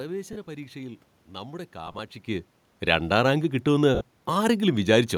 പ്രവേശനപരീക്ഷയിൽ നമ്മുടെ കാമാക്ഷിയ്ക്ക് രണ്ടാം റാങ്ക് കിട്ടൂന്ന് ആരെങ്കിലും വിചാരിച്ചോ?